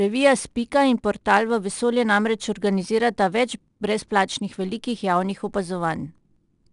Revija Spika in Portal v vesolje namreč organizirata več brezplačnih velikih javnih opazovanj.